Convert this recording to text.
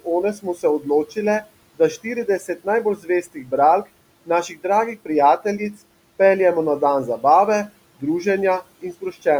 One smo se odločile, da štirideset najbolj zvestih bralk, naših dragih prijateljic, peljemo na dan zabave, druženja in